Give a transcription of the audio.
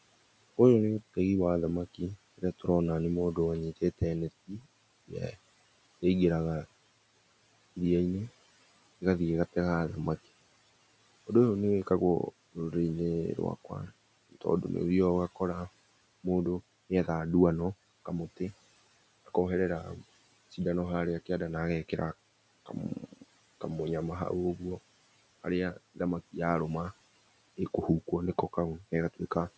Ũyũ nĩ ũtegĩ wa thamaki ũrĩa tũrona nĩ mũndũ anyĩtĩte netĩ ĩrĩa ĩngĩraga iria-inĩ ĩgathiĩ ĩgatega thamaki ,ũndũ ũyũ nĩ wĩkagwo rũrĩrĩ inĩ rwakwa nĩ tondũ nĩ ũthĩa ũgakora mũndũ nĩ etha dwano, kamũtĩ akoherera cindano harĩa kĩanda na egekĩra kamũnyama haũ ũgũo harĩa thamaki yarũma ĩ kũhũkwo nĩko kaũ na ĩgatũĩka nĩ